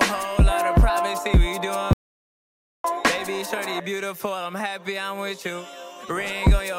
Whole lot of privacy, we doing Baby, shorty, beautiful, I'm happy I'm with you. Ring on your